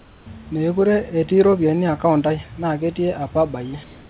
mekure etii ropiyani account aai naa ketii apa abayaie